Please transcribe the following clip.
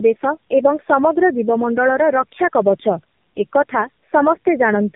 ପରିବେଶ ଏବଂ ସମଗ୍ର ଜୀବମଣ୍ଡଳର ରକ୍ଷା କବଚ, ଏକଥା ସମସ୍ତେ ଜାଣନ୍ତି